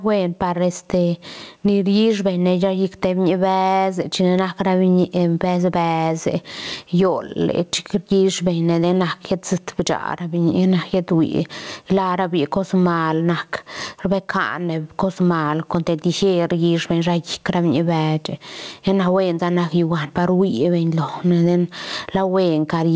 buen par este ni riis beñ ne shallic te biñi bese china rac ra biñi bees beese giole chic riis beñ ne ten nac llet sciit bicha ra biñiga nac llet uii rlara biñiga cos mal nac rbecane cos mal con te tiger riis beñ shallic ra biñi beche lla na huensa nac hïhuan par hui beñ lo beñ ten la huenca